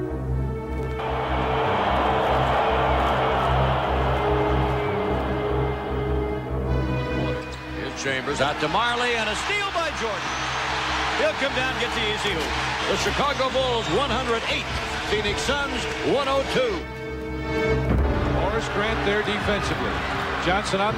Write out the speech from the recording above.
out to Majerle and a steal by Jordan. He'll come down and get the easy hoop. The Chicago Bulls 108, Phoenix Suns 102. Horace Grant there defensively. Johnson on